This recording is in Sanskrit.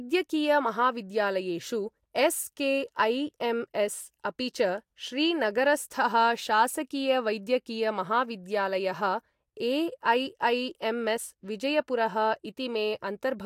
वैद्यकीयमहाविद्यालयेषु एस्.के.ऐ.एम्.एस्., अपि च श्रीनगरस्थः शासकीयवैद्यकीयमहाविद्यालयः, ए.ऐ.ऐ.एम्.ऎस् विजयपुरः इतीमे अन्तर्भवन्ति।